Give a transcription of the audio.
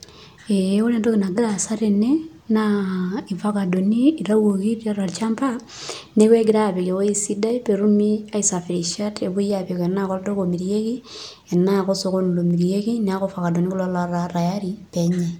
Ee ore entoki nagira aasa tene naa irfakadoni itayuoki tolchamba neeku kegirai aapik ewueji sidai pee etumi aisafirisha pee epuoi aapik enaa olduka omirieki enaa kosokoni omirieki, neeku fakadoni kulo ootaa tayari pee enayai.